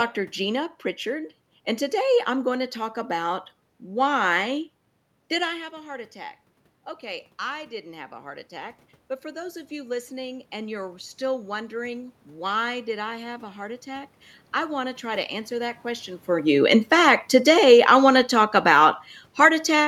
Dr. Gina Pritchard, and today I'm going to talk about why did I have a heart attack? Okay, I didn't have a heart attack, but for those of you listening and you're still wondering why did I have a heart attack, I want to try to answer that question for you. In fact, today I want to talk about heart attack,